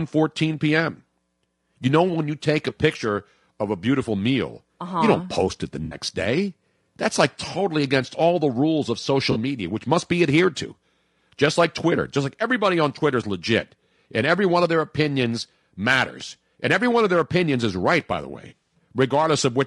1.14 p.m you know when you take a picture of a beautiful meal uh-huh. you don't uh-huh. post it the next day that's like totally against all the rules of social media which must be adhered to just like twitter just like everybody on twitter is legit and every one of their opinions matters. And every one of their opinions is right, by the way, regardless of which